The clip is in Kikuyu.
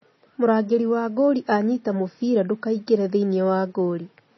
Mũrangĩri wa gori ănyita mũbira ndũkaingĩre thĩini wa gori